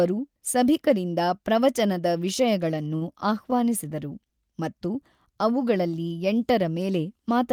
ಅವರು ಸಭಿಕರಿಂದ ಪ್ರವಚನದ ವಿಷಯಗಳನ್ನು ಆಹ್ವಾನಿಸಿದರು ಮತ್ತು ಅವುಗಳಲ್ಲಿ ಎಂಟರ ಮೇಲೆ